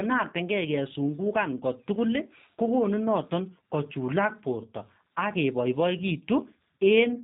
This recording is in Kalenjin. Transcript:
keonaten ngee kesungukan kotugul ii kokonu noton kochulak borto ak keboiboekitu en